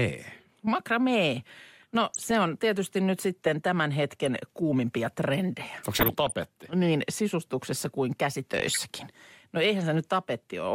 Makramee. No se on tietysti nyt sitten tämän hetken kuumimpia trendejä. Onko se joku tapetti? Niin, sisustuksessa kuin käsitöissäkin. No eihän se nyt tapetti ole